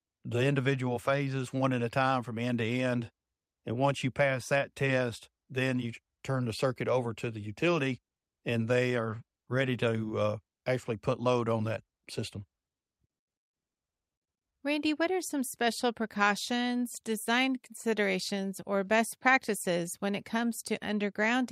the individual phases one at a time from end to end. And once you pass that test, then you turn the circuit over to the utility, and they are ready to uh, actually put load on that system. Randy, what are some special precautions, design considerations, or best practices when it comes to undergrounding